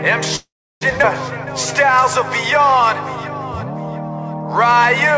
M. Shinoda, Styles of Beyond, Ryu,